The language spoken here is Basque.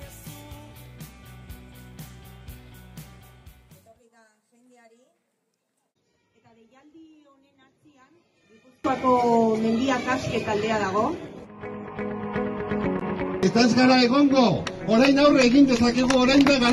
da jendeari. Eta deialdi honen atzian, Gipuzkoako mendia kaske taldea dago. Eta ez gara egongo, orain aurre egin dezakegu orain da